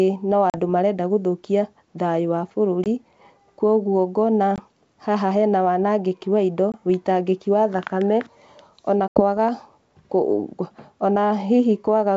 no andũ marenda gũthũkia thayũ wa bũrũri, kwa ũguo ngona haha hena wanangĩki wa indo wĩitangĩki wa thakame, ona hihi kwaga